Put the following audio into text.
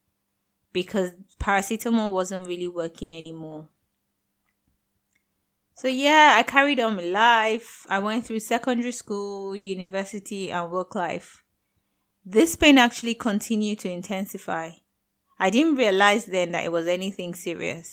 because paracetamol wasn't really working anymore. So, yeah, I carried on my life. I went through secondary school, university, and work life. This pain actually continued to intensify. I didn't realize then that it was anything serious.